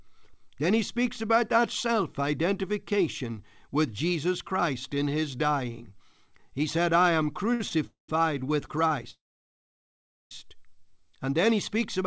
Then he speaks about that self identification with Jesus Christ in his dying. He said, I am crucified with Christ. And then he speaks